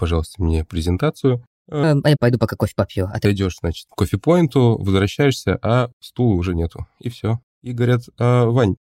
пожалуйста, мне презентацию, э, а я пойду пока кофе попью. Отойдешь, значит, к кофе-поинту, возвращаешься, а стула уже нету. И все. И говорят, а, Вань,